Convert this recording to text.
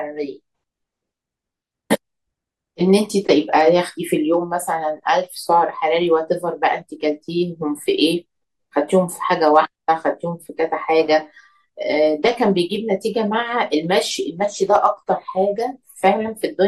الحراريه ان انت تبقى ياخدي في اليوم مثلا 1000 سعر حراري وات ايفر بقى انت كلتيهم في ايه خدتيهم في حاجه واحده خدتيهم في كذا حاجه آه، ده كان بيجيب نتيجه مع المشي المشي ده اكتر حاجه فعلا في